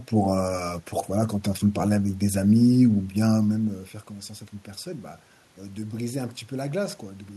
pour, euh, pour voilà, quand tu es en train de parler avec des amis ou bien même euh, faire connaissance avec une personne, bah, euh, de briser un petit peu la glace, quoi, de briser